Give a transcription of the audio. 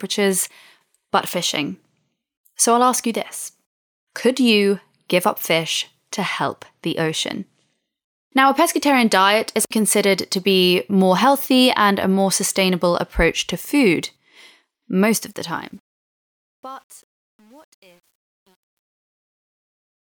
temperatures, but fishing. So I'll ask you this Could you give up fish to help the ocean? Now, a pescatarian diet is considered to be more healthy and a more sustainable approach to food, most of the time. But what if eating a fish heavy diet